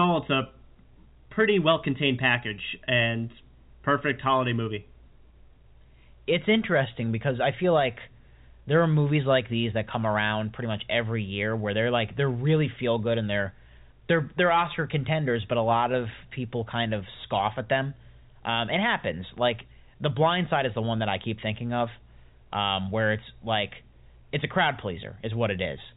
all, it's a pretty well contained package and perfect holiday movie. It's interesting because I feel like there are movies like these that come around pretty much every year where they're like they're really feel good and they're they're they're Oscar contenders, but a lot of people kind of scoff at them um, it happens. Like The Blind Side is the one that I keep thinking of, um, where it's like it's a crowd pleaser, is what it is.